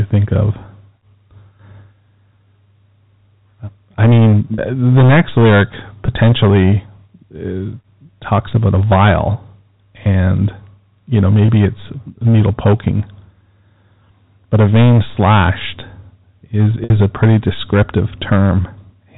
think of I mean, the next lyric potentially uh, talks about a vial and, you know, maybe it's needle poking. But a vein slashed is, is a pretty descriptive term